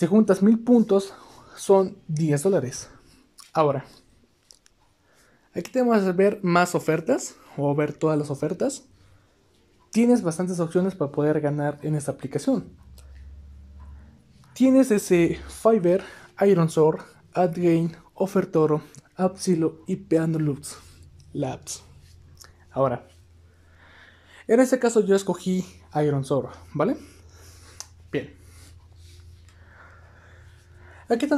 juntas 1000 puntos son 10 dólares. Ahora, aquí te vas a ver más ofertas o ver todas las ofertas. Tienes bastantes opciones para poder ganar en esta aplicación. Tienes ese Fiverr, Iron Sword, Adgain, Offertoro, Apsilo y Peandolux Labs. Ahora, en este caso yo escogí Iron ¿vale? Bien. Aquí te van